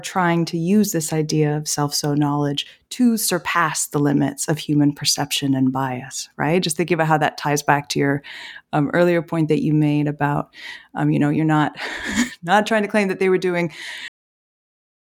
trying to use this idea of self so knowledge to surpass the limits of human perception and bias, right? Just thinking about how that ties back to your um, earlier point that you made about, um, you know, you're not not trying to claim that they were doing that